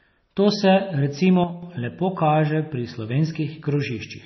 To se, recimo, lepo kaže pri slovenskih krožiščih.